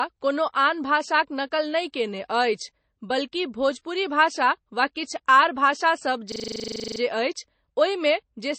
कोनो आन भाषाक नकल नहि कयने अछि, बल्कि भोजपुरी भाषा वा किछु आर भाषासब जे अछि, ओहिमे जे